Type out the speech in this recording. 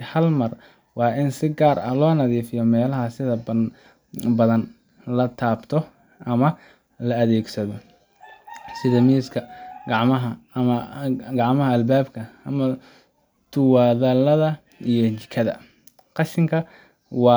hal mar waa in si gaar ah loo nadiifiyaa meelaha sida badan la taabto ama la adeegsado: sida miiska, gacmaha albaabka, tuwaalada, iyo jikada. Qashinka waa